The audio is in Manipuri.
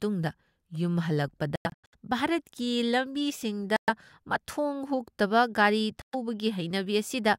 ꯃꯇꯨꯡꯗ, ꯌꯨꯝ ꯍꯟꯂꯛꯄꯗ ꯚꯥꯔꯠꯀꯤ ꯂꯝꯕꯤꯁꯤꯡꯗ ꯃꯊꯣꯡ ꯍꯨꯛꯇꯕ ꯒꯥꯔꯤ ꯊꯧꯕꯒꯤ ꯍꯩꯅꯕꯤ ꯑꯁꯤꯗ